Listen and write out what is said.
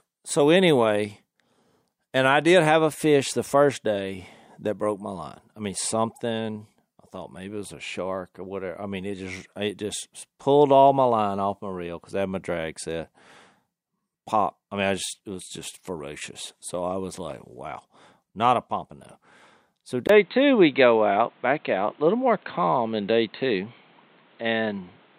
so anyway, and I did have a fish the first day that broke my line. I mean, something thought maybe it was a shark or whatever. I mean, it just it just pulled all my line off my reel because I had my drag set. Pop. I mean, I just it was just ferocious. So I was like, wow, not a pompano. So day two, we go out back out a little more calm in day two, and